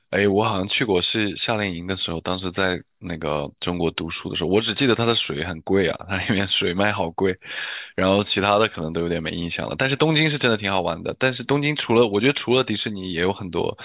哎，我好像去过，是夏令营的时候，当时在那个中国读书的时候，我只记得它的水很贵啊，它里面水卖好贵，然后其他的可能都有点没印象了。但是东京是真的挺好玩的，但是东京除了我觉得除了迪士尼，也有很多